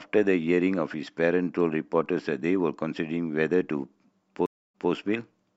after the hearing of his parent told reporters that they were considering whether to post bill